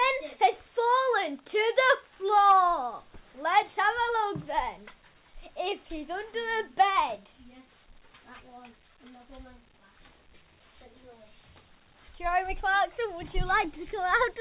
has fallen to the floor! Let's have a look then. If he's under the bed. Yes, that one. Another man's is That's rubbish. Jeremy Clarkson, would you like to come out